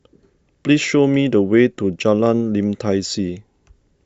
please show me the way to Jalan Lim Tai See